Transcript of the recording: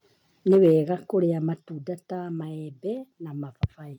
Nĩ wega kũrĩa matunda ta maembe na mababaĩ